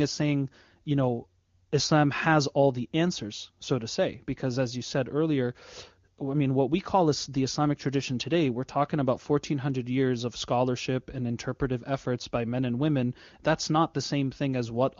as saying, you know, Islam has all the answers, so to say, because as you said earlier, I mean, what we call the Islamic tradition today, we're talking about 1400 years of scholarship and interpretive efforts by men and women. That's not the same thing as what